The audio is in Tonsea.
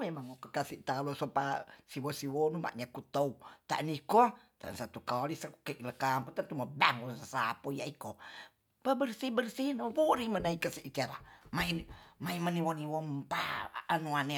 memang mokekasi' talo so pa siwo siwonu manye kutou tani ko na satu kali se'ki leka kutetumo bangun sapu yaiko pabersih-bersih no wori menaike kesi kera mai maimoni wong pa anu wanera